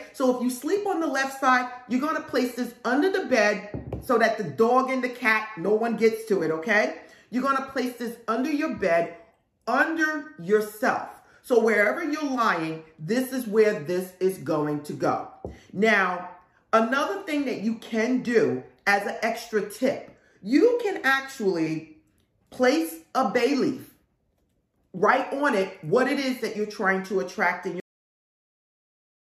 So if you sleep on the left side, you're going to place this under the bed so that the dog and the cat, no one gets to it, okay? You're going to place this under your bed, under yourself. So wherever you're lying, this is where this is going to go. Now, another thing that you can do as an extra tip, you can actually place a bay leaf, write on it what it is that you're trying to attract in